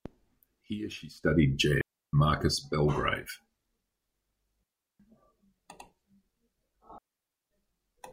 Here she studied jazz Marcus Belgrave.